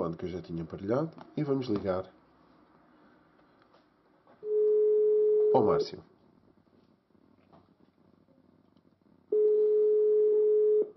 que eu já tinha partilhado e vamos ligar ao Márcio.